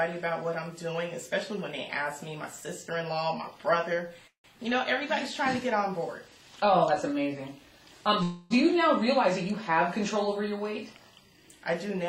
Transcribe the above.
about what I'm doing, especially when they ask me, my sister in law, my brother. You know, everybody's trying to get on board. Oh, that's amazing. Um, do you now realize that you have control over your weight? I do